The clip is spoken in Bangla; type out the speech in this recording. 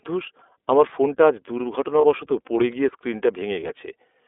ধুস, আমার ফোনটা আজ দুর্ঘটনাবশত পড়ে গিয়ে স্ক্রিনটা ভেঙে গেছে।